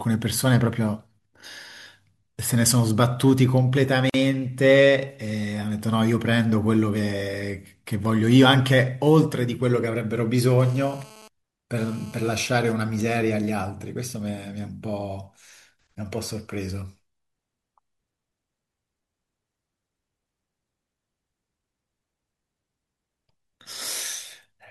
persone proprio se ne sono sbattuti completamente e hanno detto no, io prendo quello che, che voglio io, anche oltre di quello che avrebbero bisogno per, per lasciare una miseria agli altri. Questo mi mi ha un po', mi ha un po' sorpreso.